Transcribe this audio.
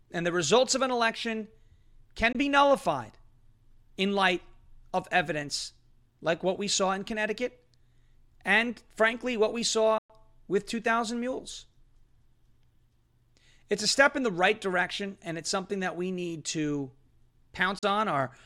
and the results of an election can be nullified in light of evidence like what we saw in Connecticut and, frankly, what we saw with 2,000 Mules it's a step in the right direction, and it's something that we need to pounce on. Our